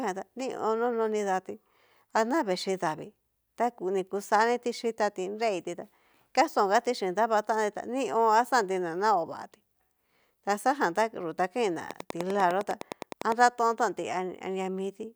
ta nión nono nidatí, ana vechí davii ta ni kuxani tí yitati nreiti tá kastongati chin dava tanti tá nión axanti na naovatí, taxajan ta yú ta kain na ti'la yó ta anratontanti nria miti